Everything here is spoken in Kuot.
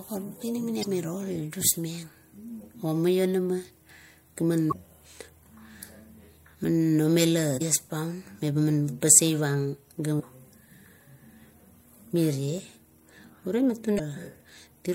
aga inamaniap miro, la dusmeng, omionama gaman omela tiew paun, meba man paseaivang ga mirie, ure man tunamara. Tiro